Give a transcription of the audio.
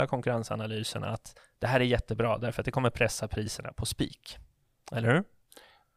konkurrensanalysen att det här är jättebra därför att det kommer pressa priserna på spik. Eller hur?